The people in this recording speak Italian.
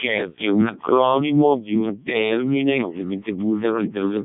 GERB, che è un acronimo di un termine ovviamente bulgaro all'interno del